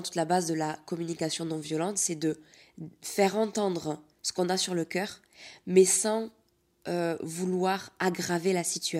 toute la base de la communication non violente, c'est de faire entendre ce qu'on a sur le cœur, mais sans euh, vouloir aggraver la situation.